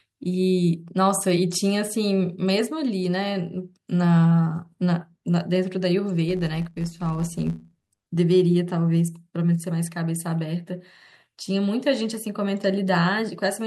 dezesseis. E, nossa, e tinha assim, mesmo ali, né, na, na, na- dentro da Ayurveda, né, que o pessoal, assim, deveria talvez, pelo menos, ser mais cabeça aberta. Tinha muita gente assim com a mentalidade, com essa